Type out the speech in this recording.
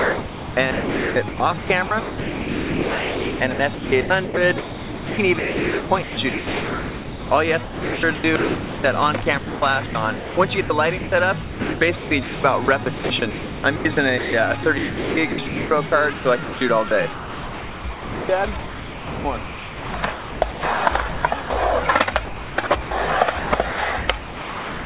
and doing it off camera. You could use a D90 and an SB800. You can even use a point-and-shoot camera. All you have to make sure to do is keep that on-camera flash on. Once you get the lighting set up, it's basically just about repetition. I'm using a uh, 32 gig Extreme Pro card so I can shoot all day. Hey Chad? do one more.